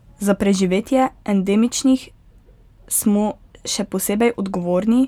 Za preživetje endemičnih smo še posebej odgovorni,